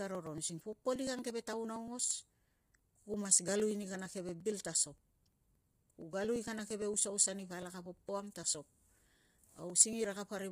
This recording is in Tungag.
roron, using popolik ang si keve taun aungos ku mas galui ani kana keve bil ta sop. Au singira kapa ri